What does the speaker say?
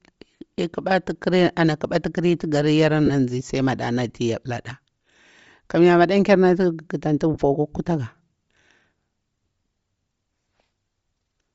ana ƙaɓatu ƙari tu garir yane ana zhai sai mada ti ya ɓulada kamya maɗa tugu ƙata antu gah vakwa kutaga